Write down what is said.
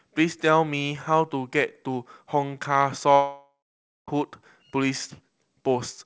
please tell me how to get to Hong Kah South Neighbourhood Police Post